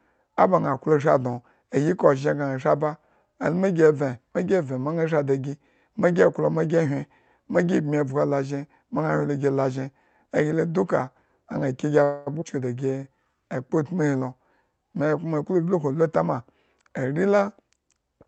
o ba ñaa klo shri dno yi ka ba ozhen gna shri ba alu ma gi vren, agi vren aña shri da gii ma klo magi hye. mabmi evgo lazhen ma ñaa hwile lazhen. ahi lo duka aña ki gi abgo chuku da gi ekpo utmu helo, me klo blukuñ lu tama are la